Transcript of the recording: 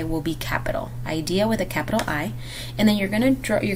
will be capital. Idea with a capital I. And then you're going to draw, you're